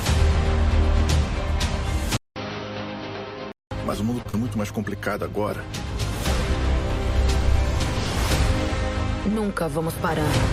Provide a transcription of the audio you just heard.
Mas o mundo está muito mais complicado agora. Nunca vamos parar.